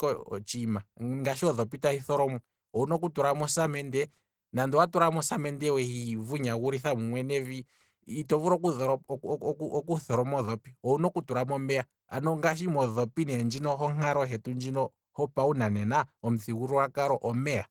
otshiima ngashi eedhopi tadhi tho lomwa, owuna oku tulamo osamende, nande owa tulamo osamende wehi vundakanitha mumwe nevi, to vulu oku- oku- okutho loma odhopi, owuna oku tulamo omeya, ngashi modhipi ne honkalo hetu ho pawu nanena, omuthigululwakalo omeya.